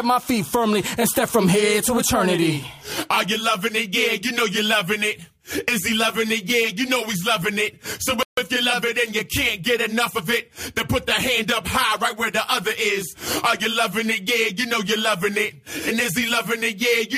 my feet firmly, and step from here to eternity. Are you loving it? Yeah, you know you're loving it. Is he loving it? Yeah, you know he's loving it. So if you love it and you can't get enough of it, then put the hand up high right where the other is. Are you loving it? Yeah, you know you're loving it. And is he loving it? Yeah, you